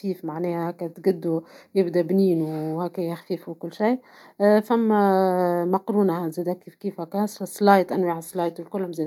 خفيف معناها هكا تقدو يبدى بنين وهكا يخفاف وكل شي، فما المقرونة عندك زادة كيف كيف بنينة ، السلايط أنواع السلايط الكل زادة